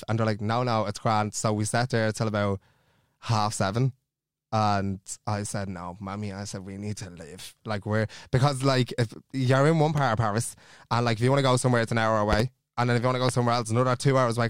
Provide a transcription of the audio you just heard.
And they're like, no, no, it's grand. So we sat there till about half seven. And I said, no, mommy, I said, we need to leave. Like, we're, because, like, if you're in one part of Paris and, like, if you want to go somewhere, it's an hour away. And then if you want to go somewhere else, another two hours away